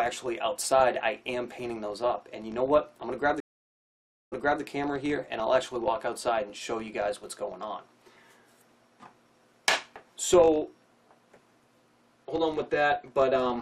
actually, outside, I am painting those up. And you know what? I'm going to grab the camera here, and I'll actually walk outside and show you guys what's going on. So, hold on with that, but... Um,